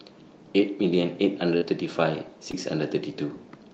eight million eight hundred thirty five six hundred thirty two